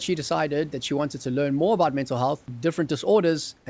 she decided that she wanted to learn more about mental health, different disorders,